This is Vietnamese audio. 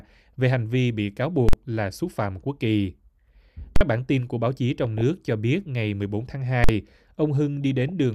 về hành vi bị cáo buộc là xúc phạm quốc kỳ. Các bản tin của báo chí trong nước cho biết ngày 14 tháng 2, ông Hưng đi đến đường